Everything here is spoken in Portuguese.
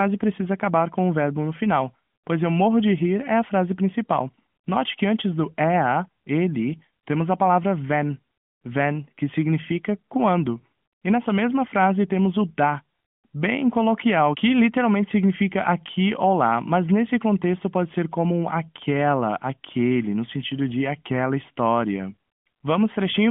frase precisa acabar com o verbo no final, pois eu morro de rir é a frase principal. Note que antes do er, ele, temos a palavra wenn, wenn, que significa quando. E nessa mesma frase temos o da, bem coloquial, que literalmente significa aqui ou lá, mas nesse contexto pode ser como um aquela, aquele, no sentido de aquela história. Vamos trechinho